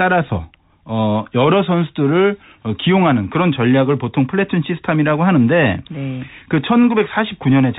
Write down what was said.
따라서 어 여러 선수들을 어, 기용하는 그런 전략을 보통 플래툰 시스템이라고 하는데 네. 그 1949년에